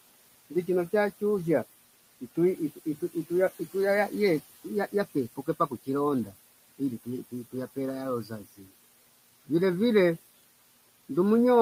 ndichino chachuzya itui itu- itu- ituya- ituyaya ye ya- yapeipoke paku chilonda ili tuwi- tuwi tuyapela yao zazipa, vile vile ndumu